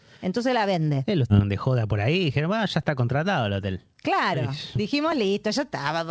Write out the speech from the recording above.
Entonces la vende. Eh, los andan de joda por ahí y dijeron, ah, ya está contratado el hotel. Claro. Dijimos, listo, ya está, vamos